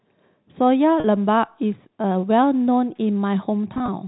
sayur is a well known in my hometown